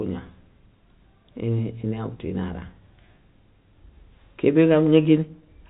kougna ini iniya woutou ina ra. Kébé ga ognéguini,